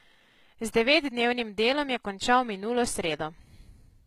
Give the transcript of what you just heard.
Z devetdnevnim delom je končal minulo sredo.